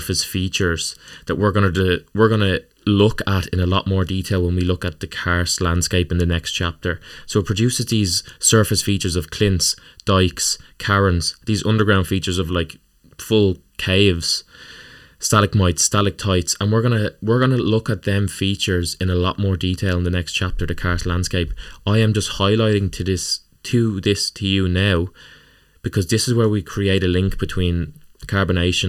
features that we're gonna do, we're gonna look at in a lot more detail when we look at the karst landscape in the next chapter. So it produces these surface features of clints, grikes, cairns, these underground features of like full caves, stalagmites, stalactites, and we're gonna we're gonna look at them features in a lot more detail in the next chapter, the karst landscape. I am just highlighting to this to this to you now because this is where we create a link between carbonation